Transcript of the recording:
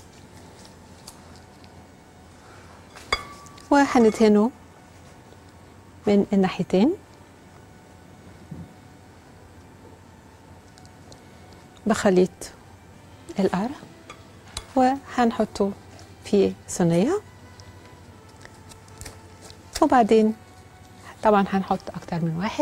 وهندهنه من الناحيتين بخليط القرع وهنحطه في صينية وبعدين طبعا هنحط اكتر من واحد